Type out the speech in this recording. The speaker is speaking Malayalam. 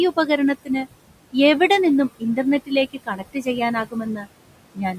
ഉപകരണത്തിന് എവിടെനിന്നും ഇന്റർനെറ്റിലേക്ക് കണക്റ്റുചെയ്യാനാകുമെന്ന് ഞാൻ